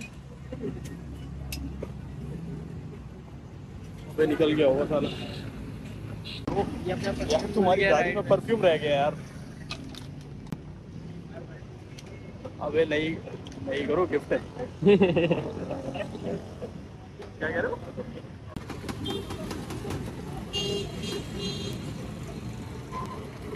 पे निकल गया होगा साला तो तुम्हारी गाड़ी में परफ्यूम रह गया यार अबे नहीं नहीं करो गिफ्ट है क्या कह रहे हो